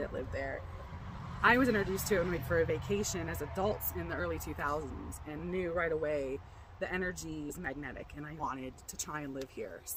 that lived there. I was introduced to it when we up for a vacation as adults in the early 2000s and knew right away the energy was magnetic and I wanted to try and live here.